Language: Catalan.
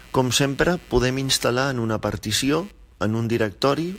Com sempre podem instal·lar en una partició, en un directori